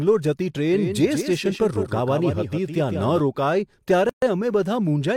જતી ટ્રેન જે સ્ટેશન પર રોકાવાની હતી ત્યાં ન રોકાઈ ત્યારે અમે બધા મૂંઝાઈ